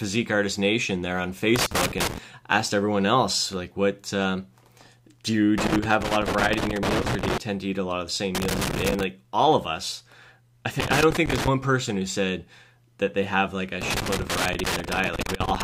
Physique Artist Nation, there on Facebook, and asked everyone else like, what um, do you do? You have a lot of variety in your meals, or do you tend to eat a lot of the same meals every day? And like all of us, I think I don't think there's one person who said that they have like a shitload of variety in their diet. Like we all